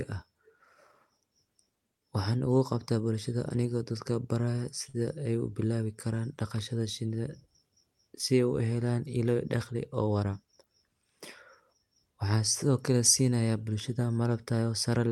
ah waxan ugu qabta bulshada anigo dadka barayo siday ubilabi karan, daqashada shinida sii ay uhelan ialaa daqli ah oo wara, waxan sidiokale sinayah bulshada malab tayo sare